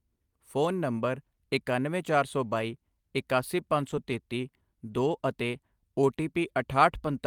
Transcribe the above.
phone number ਇਕਾਨਵੇਂ ਚਾਰ ਸੌ ਬਾਈ ਇਕਾਸੀ ਪੰਜ ਸੌ ਤੇਤੀ ਦੋ ਅਤੇ ਓ ਟੀ ਪੀ ਅਠਾਹਠ ਪੰਤਾਲ਼ੀ